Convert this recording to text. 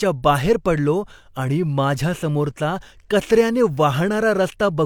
बाहेर पडलो आणि माझ्यासमोरचा कचऱ्याने वाहणारा रस्ता